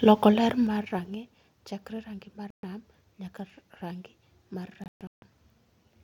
loko ler mar rang'i chakre rangi mar nam nyaka rang'i mar ratong'